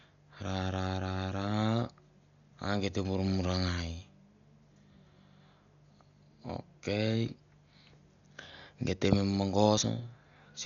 ra ra ra ra a gei te bor morangai. Ok geit te me mongos